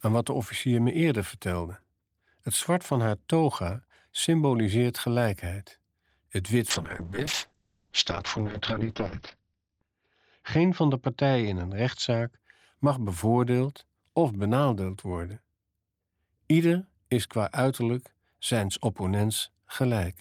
aan wat de officier me eerder vertelde. Het zwart van haar toga symboliseert gelijkheid. Het wit van haar bef staat voor neutraliteit. Geen van de partijen in een rechtszaak mag bevoordeeld of benadeeld worden. Ieder is qua uiterlijk zijns opponents gelijke.